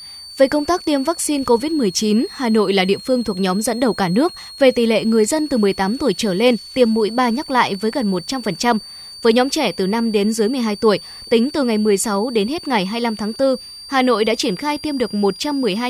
Về công tác tiêm vaccine COVID-19, Hà Nội là địa phương thuộc nhóm dẫn đầu cả nước về tỷ lệ người dân từ 18 tuổi trở lên tiêm mũi 3 nhắc lại với gần 100%. Với nhóm trẻ từ 5 đến dưới 12 tuổi, tính từ ngày 16 đến hết ngày 25 tháng 4, Hà Nội đã triển khai tiêm được